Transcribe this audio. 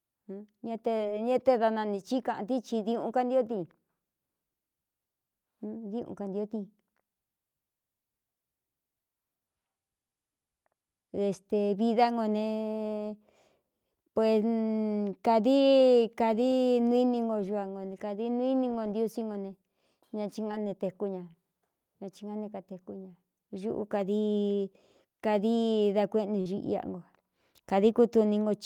Ná te ña te da nanī chí kaꞌan tií chi diuꞌun kantió din diuꞌun kantio tin dé ste vidá no ne p kādi kādi nu íni ngo ñuꞌ a no kādi nu íni ngo ntiusí ngo ne ña i ngá ne tekú ña ña hi ngá ne katekú ña uꞌu kadi kadi da kuéꞌntu ñuꞌ ia no kādií kutuni ngo